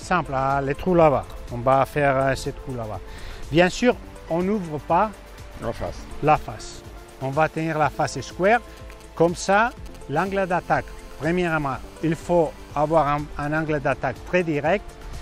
exemple, les trous là-bas, on va faire cette coup là-bas. Bien sûr, on n'ouvre pas La face on va tenir la face square. Comme ça, l'angle d'attaque, premièrement, il faut avoir un, angle d'attaque très direct